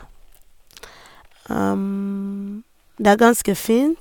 Det er ganske fint.